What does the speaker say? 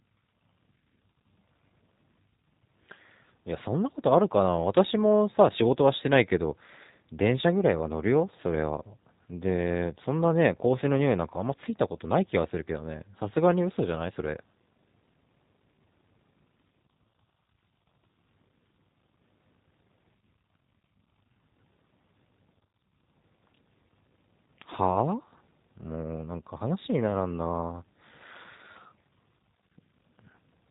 いやそんなことあるかな私もさ仕事はしてないけど電車ぐらいは乗るよそれはでそんなね香水の匂いなんかあんまついたことない気がするけどねさすがに嘘じゃないそれはぁもうなんか話にならんな